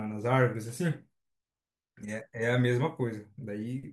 na- nas árvores, assim? É, é a mesma coisa. Daí